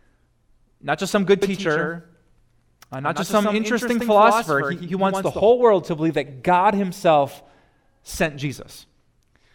not just some good teacher, uh, not just some interesting philosopher. He, he wants the whole world to believe that God himself sent Jesus.